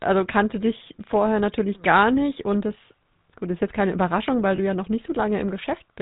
also kannte dich vorher natürlich gar nicht und das gut ist jetzt keine Überraschung, weil du ja noch nicht so lange im Geschäft